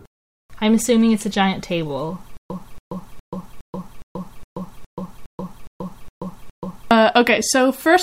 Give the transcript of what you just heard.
I'm assuming it's a giant table. uh, okay, so first